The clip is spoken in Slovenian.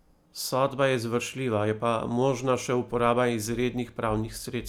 Sodba je izvršljiva, je pa možna še uporaba izrednih pravnih sredstev.